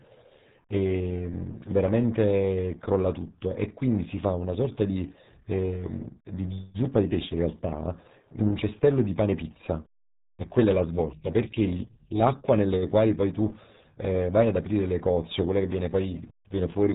ehm, veramente crolla tutto. E quindi si fa una sorta di, ehm, di zuppa di pesce, in realtà, in un cestello di pane pizza. E quella è la svolta, perché il- l'acqua nelle quali poi tu eh, vai ad aprire le cozze, cioè quella che viene poi viene fuori